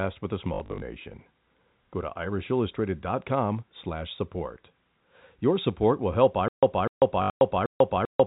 with a small donation. Go to irishillustrated.com slash support. Your support will help Irish